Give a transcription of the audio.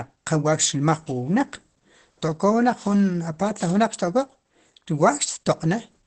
qa wakx rilmaj wu wnaq to'koq wnaq jun apart laj wnaq to'koq wakx xttoq'ne'